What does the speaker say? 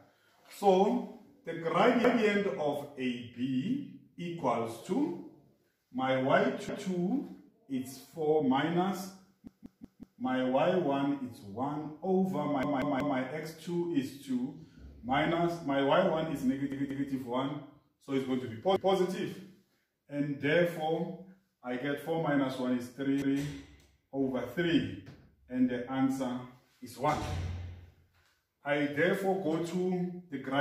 So the gradient of AB equals to my y2 is 4 minus my y1 is 1 over my x2 is 2 minus my y1 is negative 1 so it's going to be positive and therefore I get 4 minus 1 is 3 over 3 and the answer is 1. I therefore go to the